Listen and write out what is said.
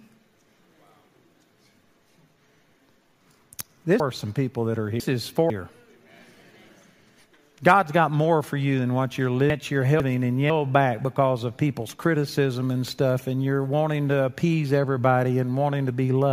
This is for some people that are here. God's got more for you than what you're living, and yet you're held back because of people's criticism and stuff, and you're wanting to appease everybody and wanting to be